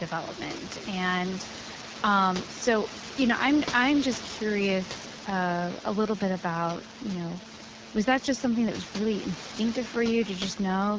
development. And um, so, you know, I'm I'm just curious uh, a little bit about you know. Was that just something that was really instinctive for you to just know,